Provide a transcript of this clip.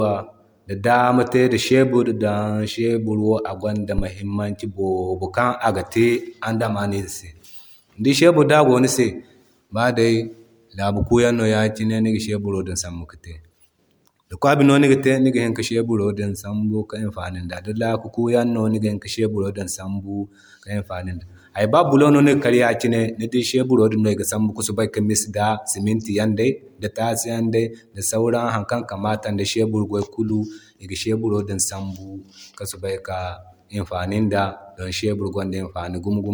da dama te da shebur. Don shebur wo agwanda muhimmanci boobu kan aga te andamanize se. Di shebur da gono ni se baday laabu kiyaŋ no yakine niga hini ka sheburo din sambu ka te. Di kwabi no niga te niga hini ka sheburo din sambu ka himfani di laaka kuyan no niga hini ka sheburo din sambu ka imfanin da. Hay ba bulo no niga kar yakine ni di sheburo no iga sambu ki sobay ka mis da simintiyaŋ day da taasiyan day da sauran harkan kamata di shebur gway kulu iga sheburo din sambu ki sabay ki imfani da don shebur gwanda imfani gumo-gumo